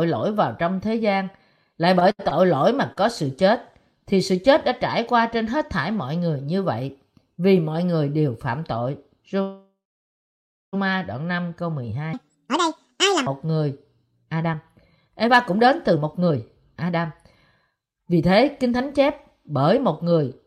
lỗi vào trong thế gian, lại bởi tội lỗi mà có sự chết, thì sự chết đã trải qua trên hết thải mọi người như vậy, vì mọi người đều phạm tội. Roma đoạn 5 câu 12. Ở đây, ai là một người? Adam. Eva cũng đến từ một người, Adam. Vì thế, Kinh Thánh chép, bởi một người.